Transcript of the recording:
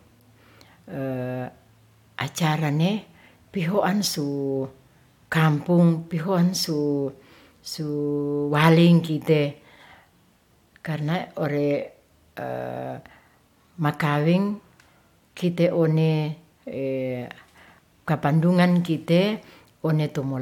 acara ne pihoan su kampung, pihoan su waleng kite, karna ore' makaweng kite one kapandungan kite one